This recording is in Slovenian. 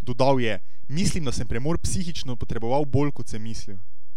Dodal je: "Mislim, da sem premor psihično potreboval bolj, kot sem mislil.